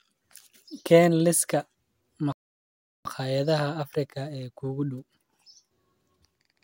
keen liiska makhaayadda Afrika ee kuugu dhow